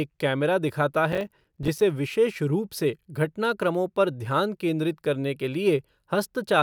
एक कैमरा दिखाता है, जिसे विशेष रूप से घटनाक्रमों पर ध्यान केंद्रित करने के लिए हस्तचालन